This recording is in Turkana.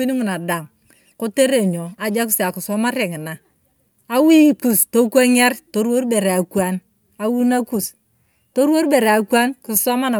ng'una daang kotere nyoo ajokir akisomare. awui kus tokwanger toruwai ibere akwaan awui nakus toruwar ibere akwaan kisisoma